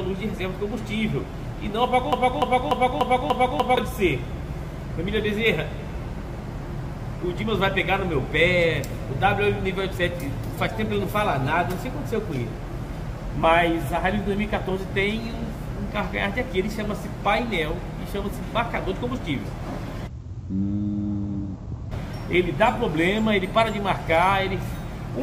a luz de reserva de combustível e não apagou pode ser? Família Bezerra, o Dimas vai pegar no meu pé, o W é nível 87 faz tempo ele não fala nada, não sei o que aconteceu com ele. Mas a Rally 2014 tem um, um carcanhar é de aqui, ele chama-se painel e chama-se marcador de combustível. Ele dá problema, ele para de marcar, ele